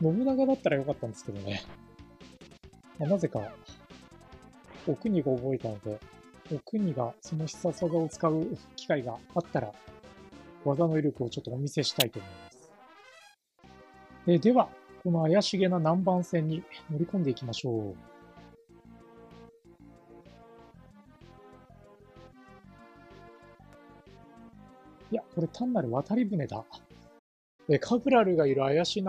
信長だったらよかったんですけどね。まあ、なぜか、お国が覚えたので、お国がその必殺技を使う機会があったら、技の威力をちょっとお見せしたいと思います。えでは、この怪しげな南蛮線に乗り込んでいきましょう。いや、これ単なる渡り船だ。えカグラルがいる怪しい